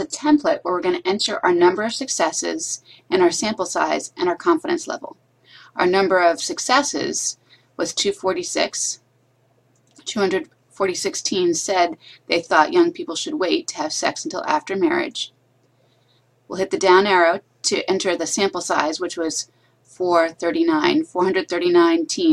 a template where we're going to enter our number of successes and our sample size and our confidence level. Our number of successes was 246, 200 46 teens said they thought young people should wait to have sex until after marriage. We'll hit the down arrow to enter the sample size, which was 439. 439 teens